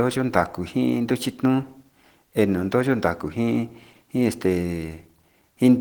ndoyo ndakuji nruchi no'o endoyo ndakunjin iin este iin